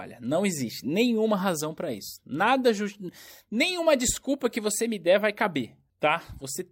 Não existe nenhuma razão para isso. Nada just... nenhuma desculpa que você me der vai caber, tá? Você